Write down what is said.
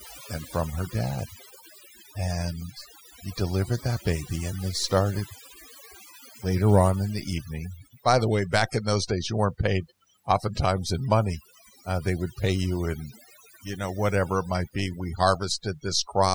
and from her dad, and he delivered that baby, and they started later on in the evening. By the way, back in those days, you weren't paid oftentimes in money; uh, they would pay you in you know whatever it might be. We harvested this crop,